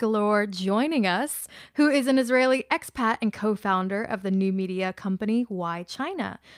Galor joining us, who is an Israeli expat and co founder of the new media company YChina,